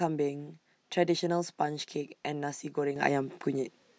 Kambing Traditional Sponge Cake and Nasi Goreng Ayam Kunyit